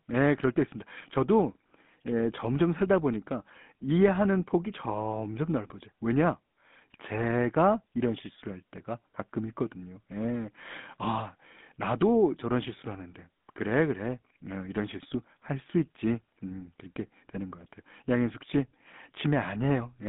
예, 네, 그럴 때 있습니다. 저도 예, 점점 살다 보니까 이해하는 폭이 점점 넓어져요. 왜냐? 제가 이런 실수를 할 때가 가끔 있거든요. 예. 아, 나도 저런 실수를 하는데. 그래, 그래. 어, 이런 실수 할 수 있지. 음, 그렇게 되는 것 같아요. 양현숙 씨, 치매 아니에요.